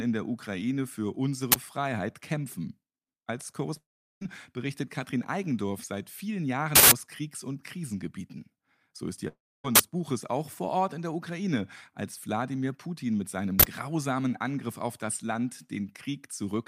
in der Ukraine für unsere Freiheit kämpfen. Als Korrespondentin berichtet Katrin Eigendorf seit vielen Jahren aus Kriegs- und Krisengebieten. So ist die des Buches auch vor Ort in der Ukraine, als Wladimir Putin mit seinem grausamen Angriff auf das Land den Krieg zurück